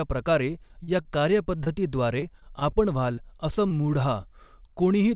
प्रकारे या कार्यपध्दती द्वारे आपण व्हाल असम्मूढः कोणीही